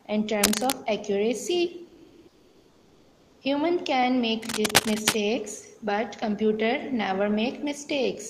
In terms of accuracy, Human can make mistakes, but computer never make mistakes.